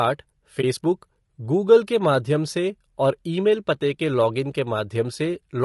Facebook, Google के माध्यम से और ईमेल पते के लॉगिन के माध्यम से